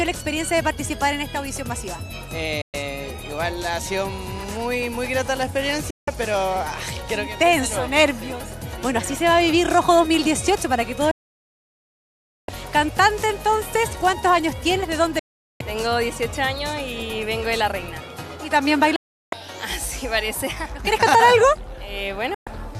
la experiencia de participar en esta audición masiva? Eh, igual ha sido muy, muy grata la experiencia, pero creo que... Tenso, nervios. Bueno, así se va a vivir Rojo 2018 para que todos Cantante entonces, ¿cuántos años tienes? ¿De dónde Tengo 18 años y vengo de La Reina. ¿Y también bailas Así ah, parece. ¿Quieres cantar algo? Eh, bueno.